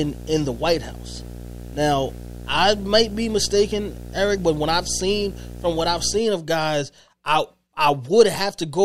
in the White House. Now, I might be mistaken, Eric, but when I've seen from what I've seen of guys, I I would have to go